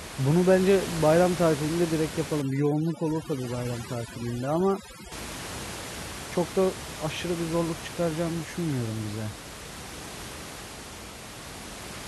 Bunu bence bayram tatilinde direkt yapalım. Bir yoğunluk olur tabii bayram tatilinde ama Çok da aşırı bir zorluk çıkaracağını düşünmüyorum bize.